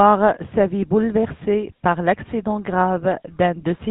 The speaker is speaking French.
voir sa vie bouleversée par l'accident grave d'un de ses